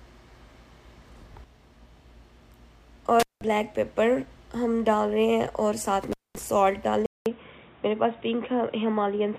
black pepper हम डाल रहे हैं और साथ सॉल्ट डालेंगे मेरे पास पिंक हिमालयन